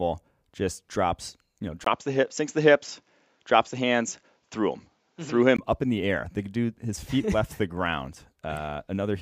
level, just drops you know drops the hip, sinks the hips, drops the hands, through him mm-hmm. threw him up in the air. The dude, his feet left the ground. Uh, another